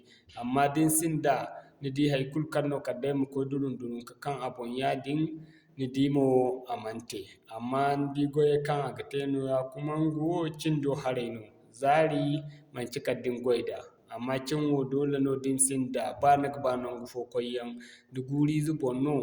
Amma da ni sinda ni di haikulu kaŋ no kala day ma koy dulum-dulum ka kaŋ a boŋ yaadin, ni di mo a man te. Amma ni di gwayay kaŋ a ga te nooya kuma ɲgawo cin do haray no zaari manci kala day ni goy da. Amma cin wo doole no da ni sinda ba ni ga baa naŋgu fo koy yaŋ, da guuru ize boŋ no,